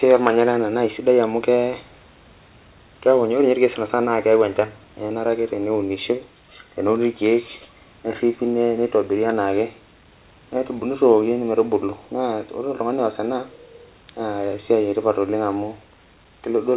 ormanyara ena , ore ninye sanasana naa keyau enchan naa kenare ake teneunishoi , neuni irkiek , neripi nitobiri anaake nitooki metubulu naa ore oltungani oas ena naa esiai etipat oleng amu idol